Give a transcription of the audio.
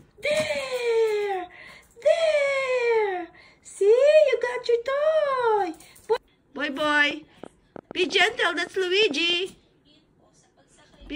There. There. See, you got your toy. Boy, boy. boy. Be gentle. That's Luigi. Be